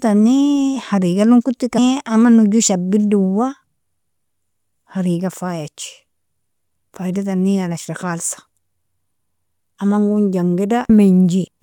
faidatani, harigalon kotikani aman jo shabl doa hariga faiaji, faidatani yani ashri khalsa amangon jangeda minji